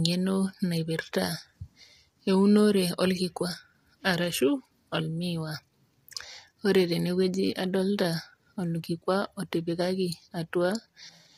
eng'eno naipirata eunore olkikwa, arashu olmiwa. Ore tene wueji adolita olkikwa otipikaki atua